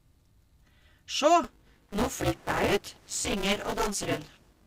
- Sjå, no flippe æ ut, synger og danser hun.